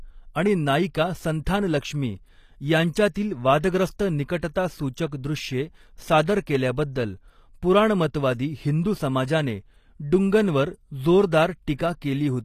आणि नायिका संथानलक्ष्मी यांच्यातील वादग्रस्त निकटता सूचक दृश्ये सादर केल्याबद्दल पुराणमतवादी हिंदू समाजाने डुंगनवर जोरदार टीका केली